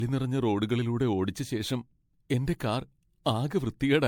നിറഞ്ഞ റോഡുകളിലൂടെ ഓടിച്ചശേഷം എന്റെ കാർ ആകെ വൃത്തികേടായി.